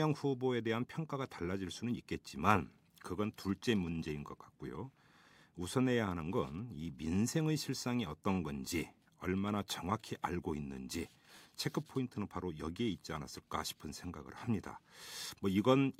명 후보에 대한 평가가 달라질 수는 있겠지만 그건 둘째 문제인 것 같고요. 우선해야 하는 건 이 민생의 실상이 어떤 건지 얼마나 정확히 알고 있는지 체크 포인트는 바로 여기에 있지 않았을까 싶은 생각을 합니다. 뭐 이건